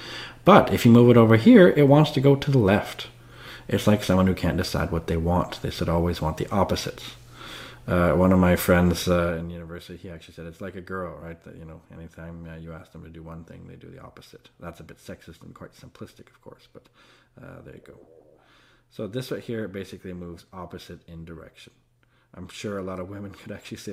But if you move it over here, it wants to go to the left. It's like someone who can't decide what they want. They should always want the opposites uh, one of my friends uh, in university, he actually said it's like a girl, right? That you know, anytime uh, you ask them to do one thing, they do the opposite. That's a bit sexist and quite simplistic, of course, but uh, there you go. So this right here basically moves opposite in direction. I'm sure a lot of women could actually say